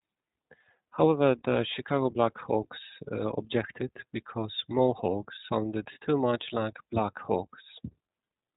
However, the Chicago Black Hawks objected because "Mohawks" sounded too much like "Black Hawks".